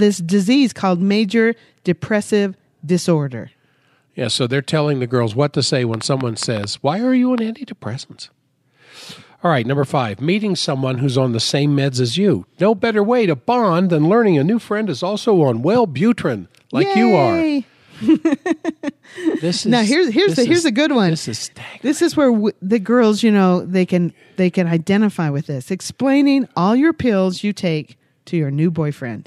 this disease called major depressive disorder." Yeah, so they're telling the girls what to say when someone says, "Why are you on antidepressants?" All right, number 5, meeting someone who's on the same meds as you. No better way to bond than learning a new friend is also on Wellbutrin like Yay! you are. this is now here's here's the is, a good one. This is staggering. this is where w- the girls, you know, they can they can identify with this. Explaining all your pills you take to your new boyfriend.